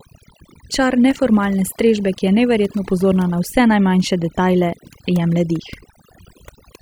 Čar neformalne strežbe, ki je neverjetno pozorna na vse najmanjše detajle, jemlje dih.